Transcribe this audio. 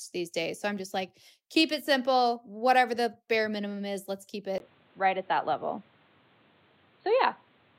these days. So I'm just like, keep it simple. Whatever the bare minimum is, let's keep it right at that level. So yeah,